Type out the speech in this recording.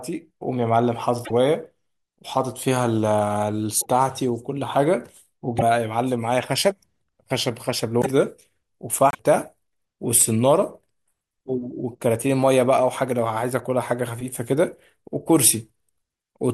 بتاعتي اقوم يا معلم حاطط الشوايه وحاطط فيها ال- الصب بتاعتي وكل حاجه وجايب مع- يا معلم معايا خشب خشب خشب اللي ده وفحم وبتاع والسناره و- والكراتين ميه بقى وحاجه لو عايز اكلها حاجه خفيفه كده وكرسي